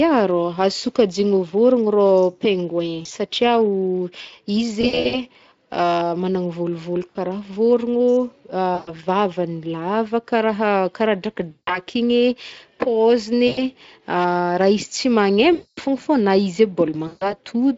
Ia rô! Azo sokajin voron rô pingouin satria izy e, magnano volovolo karaha voronô, vavany lava karaha- kara drakidraky igny, pôzigny raha izy tsy magnembogna fônfôn na izy e mbôl mangatody